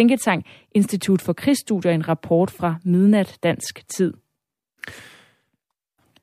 tænketank Institut for Krigsstudier i en rapport fra midnat dansk tid.